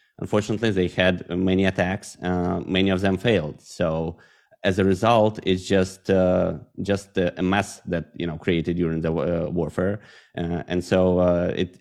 unfortunately they had many attacks uh, many of them failed so as a result, it's just uh, just a mess that you know created during the uh, warfare, uh, and so uh, it